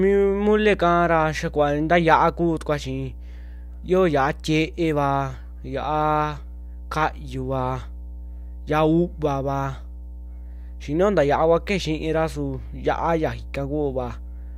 mi mole kaara xia kuvaa nta yia'a kua kutukua, chi xio yia'a tie'eva, yia'a káayuva, yia'a uuva'va xinio ntaa yia'a kua keje xiira suu yia'a ya ikaa kuaa,